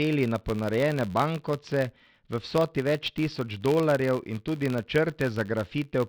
na ponarejene bankovce v vsoti več tisoč dolarjev in tudi načrte za grafite v